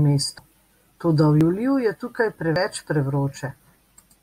mesto, toda v juliju je tukaj preveč prevroče.